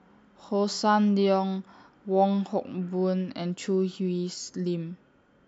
Hossan Leong Wong Hock Boon and Choo Hwee Slim